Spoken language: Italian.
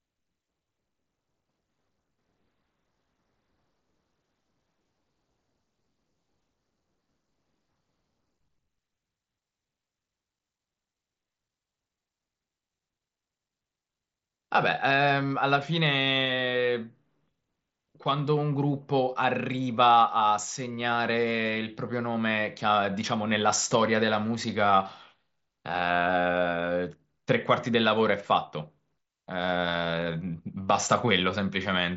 Vabbè, ehm, alla fine quando un gruppo arriva a segnare il proprio nome, chia- diciamo, nella storia della musica, eh, tre quarti del lavoro è fatto. Eh, basta quello semplicemente.